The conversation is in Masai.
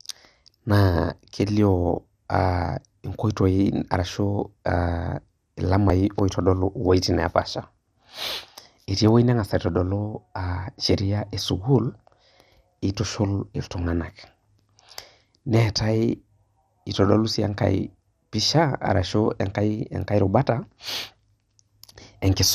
na kelio aa nkoitoi aa lamai oitodolu wueitin napasha, etii ewoi nangasa aitodolu encheria esukul itushul ltunganak, neatae itodolu sii enkae pisha ashu enkae rubata enkishui